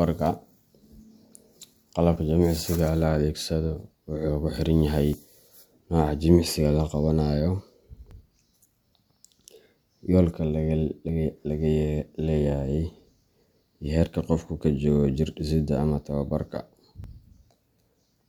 Qalabka jimicsiga la adeegsado wuxuu ku xiran yahay nooca jimicsiga la qabanayo, yoolka laga leeyahay, iyo heerka qofku ka joogo jir dhisidda ama tababarka.